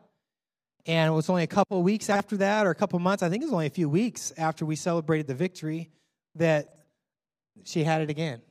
And it was only a couple of weeks after that, or a couple of months, I think it was only a few weeks after we celebrated the victory, that she had it again.